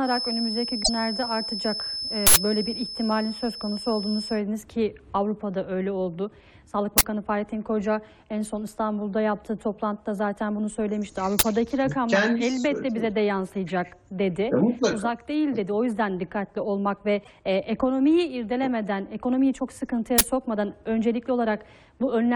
önümüzdeki günlerde artacak ee, böyle bir ihtimalin söz konusu olduğunu söylediniz ki Avrupa'da öyle oldu. Sağlık Bakanı Fahrettin Koca en son İstanbul'da yaptığı toplantıda zaten bunu söylemişti. Avrupa'daki rakamlar Kendisi elbette söyledi. bize de yansıyacak dedi. Ya, Uzak değil dedi. O yüzden dikkatli olmak ve e, ekonomiyi irdelemeden, ekonomiyi çok sıkıntıya sokmadan öncelikli olarak bu